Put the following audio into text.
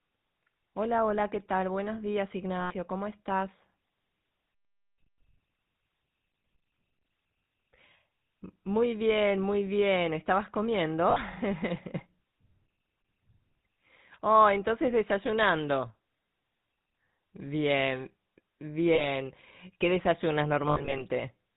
Hola, hola, ¿qué tal? Buenos días, Ignacio, ¿cómo estás? M- Muy bien, muy bien. ¿Estabas comiendo? Oh, entonces desayunando. Bien, bien. ¿Qué desayunas normalmente?